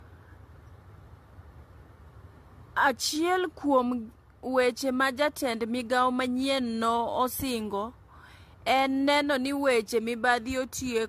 Achuiel kuom weche ma jatend migao manyien no osingo en neno ni weche mibadhi otieko